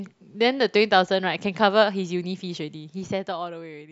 then the twenty thousand right can cover his uni fees already he settle all the way